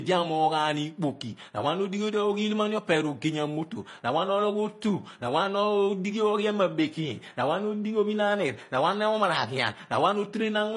di amoogh aani ikpoki ra wa ghan oghii lom opeer odo amoto, ra wa ghan ologh otu, ra wa ghan ogh. ehma abekeeny ra wa ghan ophin ahnir omaraghoan, otrain ibam